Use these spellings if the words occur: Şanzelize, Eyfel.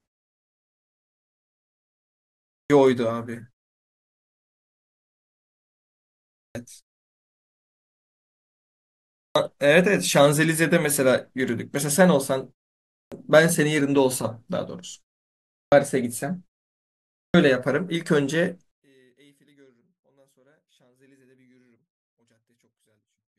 oydu abi. Evet. Şan evet evet Şanzelize'de mesela yürüdük. Mesela sen olsan sen ben senin yerinde olsam daha doğrusu. Paris'e gitsem. Şöyle yaparım. İlk önce e, Eyfel'i görürüm. Ondan sonra Şanzelize'de bir yürürüm. O cadde çok güzeldi çünkü.